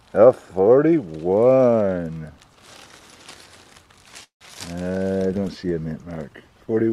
A 41. I don't see a mint mark.